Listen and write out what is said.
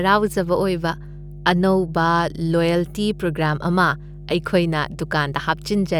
ꯍꯔꯥꯎꯖꯕ ꯑꯣꯏꯕ ꯑꯅꯧꯕ ꯂꯣꯏꯌꯜꯇꯤ ꯄ꯭ꯔꯣꯒ꯭ꯔꯥꯝ ꯑꯃ ꯑꯩꯈꯣꯏꯅ ꯗꯨꯀꯥꯟꯗ ꯍꯥꯞꯆꯤꯟꯖꯔꯦ